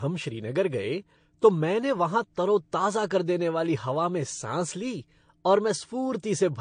हम श्रीनगर गए, तो मैंने वहाँ तरोताज़ा कर देने वाली हवा में साँस ली और मैं स्फूर्ति से भर